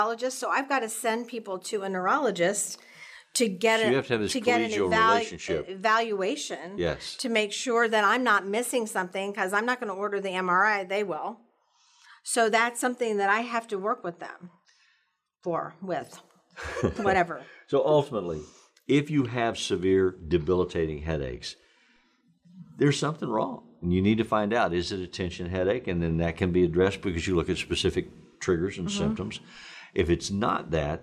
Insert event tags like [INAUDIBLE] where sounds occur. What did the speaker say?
neurologist, so I've got to send people to a neurologist to get so a, have to have this to get an evalu- evaluation yes. to make sure that I'm not missing something because I'm not going to order the MRI, they will. So that's something that I have to work with them for, with, [LAUGHS] whatever. so ultimately, if you have severe debilitating headaches, there's something wrong. And you need to find out is it a tension headache? And then that can be addressed because you look at specific triggers and mm-hmm. symptoms. If it's not that,